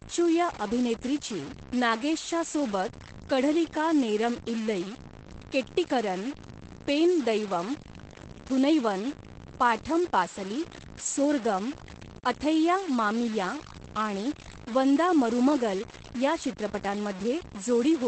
सच्चू या अभिनेत्रीची नागेशच्या सोबत 'कढलिका नेरम इल्लई', 'केट्टीकरन', 'पेन दैवम', 'थुनैवन', 'पाठम पासली', 'सोरगम', 'अथैया मामिया' आणि 'वंदा मरुमगल' या चित्रपटांमध्ये जोडी